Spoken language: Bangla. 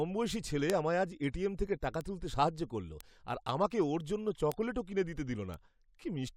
কমবয়সী ছেলে আমায় আজ এটিএম থেকে টাকা তুলতে সাহায্য করলো আর আমাকে ওর জন্য চকোলেটও কিনে দিতে দিল না। কি মিষ্টি